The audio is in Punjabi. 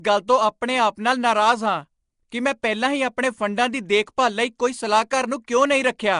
ਗੱਲ ਤੋਂ ਆਪਣੇ ਆਪ ਨਾਲ ਨਾਰਾਜ਼ ਹਾਂ ਕਿ ਮੈਂ ਪਹਿਲਾਂ ਹੀ ਆਪਣੇ ਫੰਡਾਂ ਦੀ ਦੇਖਭਾਲ ਲਈ ਕੋਈ ਸਲਾਹਕਾਰ ਨੂੰ ਕਿਉਂ ਨਹੀਂ ਰੱਖਿਆ।